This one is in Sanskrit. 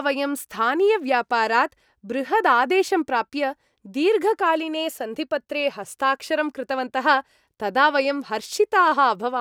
वयं स्थानीयव्यापारात् बृहदादेशं प्राप्य दीर्घकालीने सन्धिपत्रे हस्ताक्षरं कृतवन्तः तदा वयं हर्षिताः अभवाम।